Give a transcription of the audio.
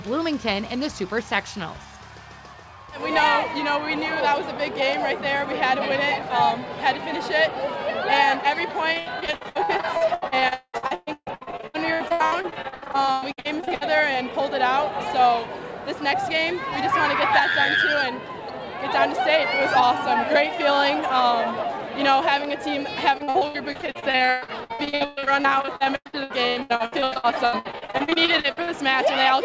Bloomington in the Super Sectionals. We know, you know, we knew that was a big game right there. We had to win it, um, had to finish it, and every point we had to focus. And I think when we were down, um, we came together and pulled it out. So this next game, we just want to get that done too and get down to state. It was awesome, great feeling. Um, you know, having a team, having a whole group of kids there, being able to run out with them after the game, you know, it feels awesome. And we needed it for this match, and they all